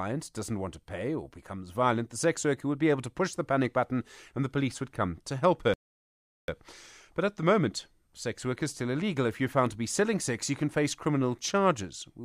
client doesn't want to pay or becomes violent, the sex worker would be able to push the panic button and the police would come to help her. But at the moment, Sex work is still illegal. If you're found to be selling sex, you can face criminal charges. We